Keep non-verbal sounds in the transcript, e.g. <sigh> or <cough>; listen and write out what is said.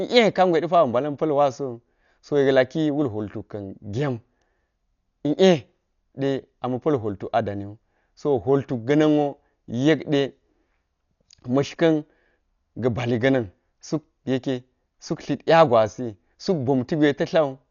ie kan gwe de pa bi mbala̱n pa̱l wasowu, so yek laki wul hwol tuk ka̱n gem ie ɗe ama̱ pa̱l hwol tuka dani wu so hwol tuk ga̱na̱n wo yelade <noise> ma̱shka̱n ga̱ bali ga̱na̱n suk yeke tla̱t nya gwasi suk bonti gweta̱ tlawu